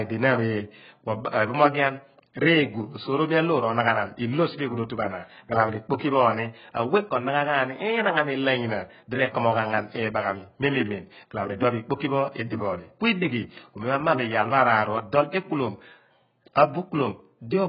idina alleey epho moghian rosoromi aloor reeghu onaghanaan elo siphe eghunnotu pho anna ghalamo r/ikpoki phooni. Awe kanaghaghaani linaghan ilo anyin a di re como ghan ghan ibaghami meme mem khalamo idion pho okpoki pho edi booni. Kuidighi ku mi ma ma bo iyaal pho araar pho dool ekuulom. Arukuloom di